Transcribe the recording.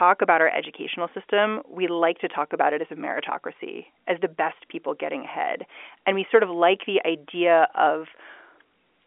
talk about our educational system, we like to talk about it as a meritocracy, as the best people getting ahead. And we sort of like the idea of